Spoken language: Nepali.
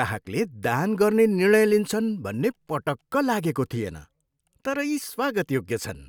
ग्राहकले दान गर्ने निर्णय लिन्छन् भन्ने पटक्क लागेको थिएन, तर यी स्वागतयोग्य छन्।